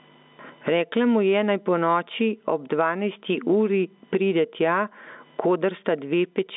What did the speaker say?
Rekla mu je, naj ponoči ob dvanajsti uri pride tja, koder sta dve